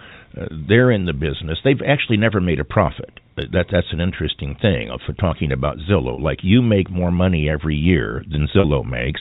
they're in the business. They've actually never made a profit. That that's an interesting thing for talking about Zillow. Like you make more money every year than Zillow makes.